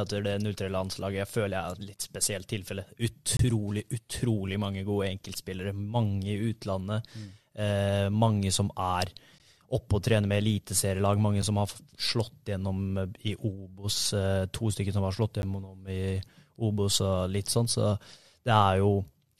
at det 03-landslaget jeg føler jeg er et litt spesielt tilfelle. Utrolig, utrolig mange gode enkeltspillere. Mange i utlandet. Mm. Uh, mange som er oppe og trener med eliteserielag. Mange som har slått gjennom i Obos. to stykker som har slått gjennom i Obos og litt sånn. Så det er jo